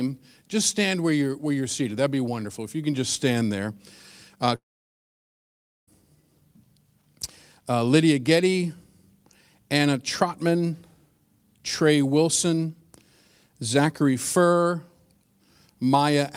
just stand where you're, where you're seated. That'd be wonderful if you can just stand there. Uh, uh, Lydia Getty, Anna Trotman, Trey Wilson, Zachary Furr, Maya